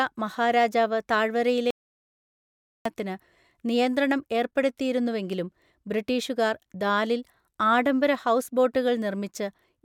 മഹാരാജാവ് താഴ്വരയിലെ നിർമ്മാണത്തിന് നിയന്ത്രണം ഏർപ്പെടുത്തിയിരുന്നുവെങ്കിലും ബ്രിട്ടീഷുകാർ ദാലിൽ ആഡംബര ഹൗസ് ബോട്ടുകൾ നിർമ്മിച്ച്